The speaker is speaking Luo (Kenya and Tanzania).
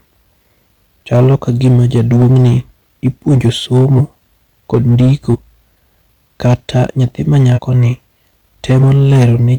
chalo kagima jaduong' ni ipuonjo somo kod ndiko, kata nyathi manyakoni temo lerone